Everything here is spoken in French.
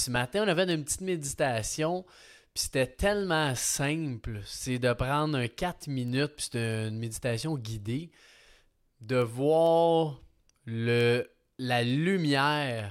ce matin, on avait une petite méditation. Puis c'était tellement simple, c'est de prendre un 4 minutes, puis c'était une méditation guidée, de voir la lumière